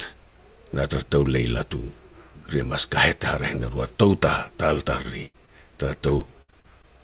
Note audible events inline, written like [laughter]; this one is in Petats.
na tara tou lei latu, ri mas kahet haraeh ne ru a tou tatal i tariri, tara tou, [unintelligible]